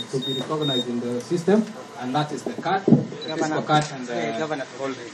to be recognized in the system, and that is the card, the Governor, card and the Governor.